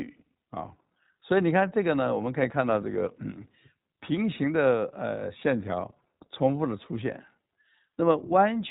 律啊，所以你看这个呢，我们可以看到这个平行的呃线条重复的出现，那么弯